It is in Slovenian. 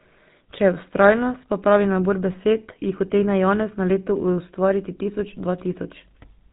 Če je vztrajnost, pa pravi nabor besed, jih utegne Janez na leto ustvariti tisoč, dva tisoč.